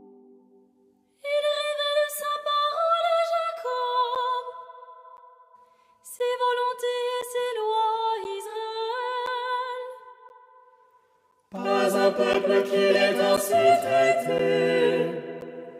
peuple qu'il est ainsi traité.